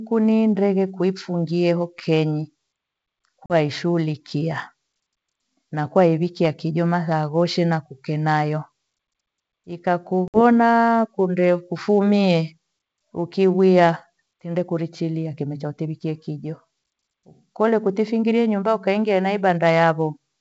ni ndeghe kuifughie hoe kwenyi, kwaishuhulikia na kwa iwikia kijo mathaa voshe na kukekayo. Ikakuvona kunde ikufumie ukiwia kundekurichiria kimecha otewikia kijo. Kole kutifingiria nyumba ukaingia ibanda yavo